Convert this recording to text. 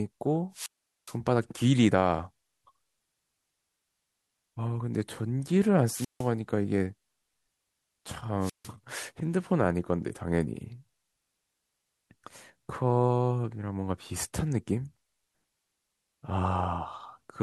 있고 손바닥 길이다 아 근데 전기를 안 하니까 이게 참 핸드폰 아닐 건데 당연히 컵이랑 뭔가 비슷한 느낌? 아,